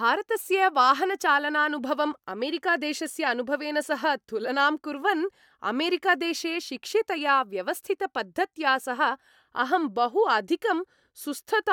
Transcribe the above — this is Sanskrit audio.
भारतस्य वाहनचालनानुभवम् अमेरिकादेशस्य अनुभवेन सह तुलनां कुर्वन्, अमेरिकादेशे शिक्षितया व्यवस्थितपद्धत्या सह अहं बहु अधिकं सुस्थताम्